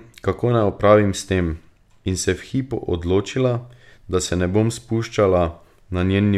kako naj opravim s tem, in se v hipu odločila, da se ne bom spuščala na njen